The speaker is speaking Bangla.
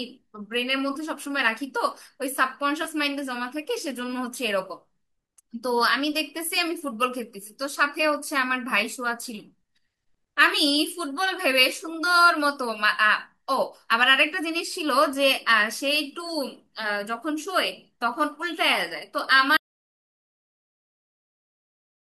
ব্রেনের মধ্যে সবসময় রাখি তো ওই সাবকনশিয়াস মাইন্ডে জমা থাকে সেজন্য হচ্ছে এরকম তো আমি দেখতেছি আমি ফুটবল খেলতেছি তো সাথে হচ্ছে আমার ভাই শোয়া ছিল আমি ফুটবল ভেবে সুন্দর মতো মা- আ, ও আবার আরেকটা জিনিস ছিল যে আ, সে একটু আ, যখন শোয় তখন উল্টায়া যায় তো আমার